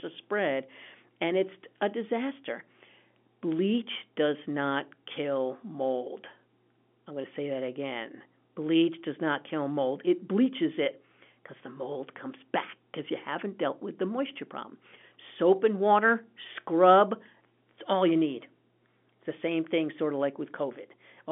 to spread. And it's a disaster. Bleach does not kill mold. I'm going to say that again. Bleach does not kill mold, it bleaches it because the mold comes back because you haven't dealt with the moisture problem. Soap and water, scrub, it's all you need. It's the same thing, sort of like with COVID.